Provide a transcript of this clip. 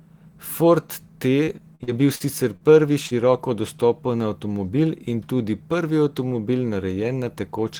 Ford T je bil sicer prvi široko dostopen avtomobil in tudi prvi avtomobil, narejen na tekočem